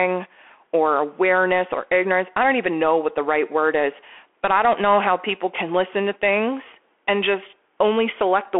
or awareness or ignorance. I don't even know what the right word is, but I don't know how people can listen to things and just only select the